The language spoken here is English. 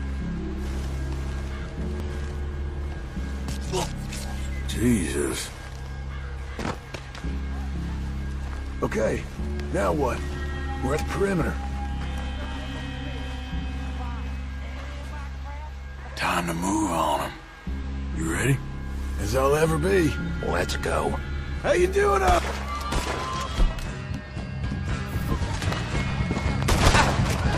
Jesus. Okay, now what? We're at the perimeter. Time to move on them. You ready? As I'll ever be. Let's go. How you doing up? Uh?